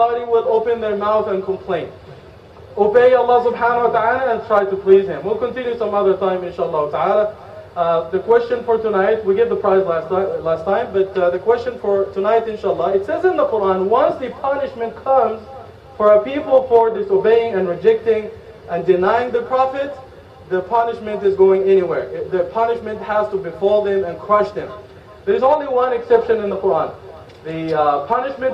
will open their mouth and complain. Obey Allah subhanahu wa ta'ala and try to please Him. We'll continue some other time, inshallah ta'ala. Uh, the question for tonight, we gave the prize last, time, last time, but uh, the question for tonight, inshallah, it says in the Quran, once the punishment comes for a people for disobeying and rejecting and denying the Prophet, the punishment is going anywhere. The punishment has to befall them and crush them. There is only one exception in the Quran. The uh, punishment